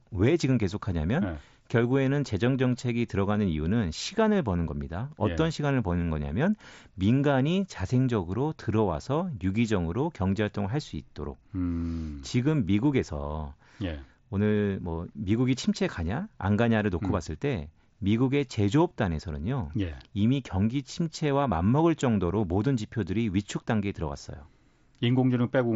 왜 지금 계속 하냐면 네. 결국에는 재정 정책이 들어가는 이유는 시간을 버는 겁니다. 어떤 예. 시간을 버는 거냐면 민간이 자생적으로 들어와서 유기적으로 경제 활동을 할 수 있도록. 음. 지금 미국에서 예. 오늘 뭐 미국이 침체 가냐 안 가냐를 놓고 음. 봤을 때 미국의 제조업단에서는요. 예. 이미 경기 침체와 맞먹을 정도로 모든 지표들이 위축 단계에 들어갔어요. 인공지능 빼고